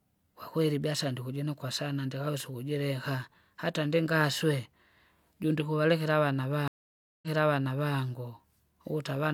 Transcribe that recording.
Kwakeri ibiasara ndukujinokwa sana ndikawesa ukujileka, hata ndingaswe, jundukuvalekera avana vangu, ukuti avana